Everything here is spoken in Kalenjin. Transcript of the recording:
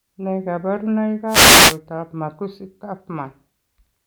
Nee kabarunoikab koroitoab McKusick Kaufman?